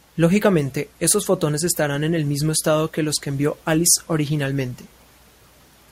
Lógicamente, esos fotones estarán en el mismo estado que los que envió Alice originalmente.